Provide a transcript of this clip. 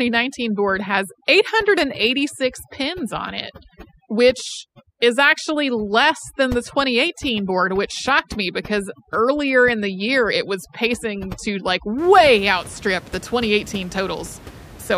2019 board has 886 pins on it, which is actually less than the 2018 board, which shocked me because earlier in the year it was pacing to like way outstrip the 2018 totals. So